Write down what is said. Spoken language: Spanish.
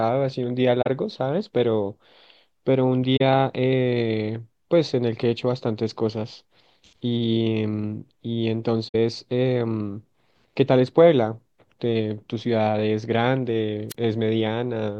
Ha sido un día largo, ¿sabes? Pero, pero un día, eh, pues, en el que he hecho bastantes cosas. Y, mm, y entonces, em, ¿qué tal es Puebla? Te- ¿Tu ciudad es grande? ¿Es mediana?